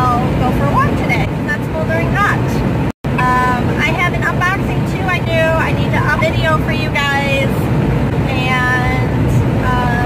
I'll go for a walk today. It's not smoldering hot. video for you guys. And um,